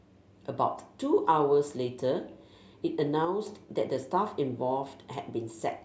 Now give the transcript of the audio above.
about two hours later it announced that the staff involved had been sacked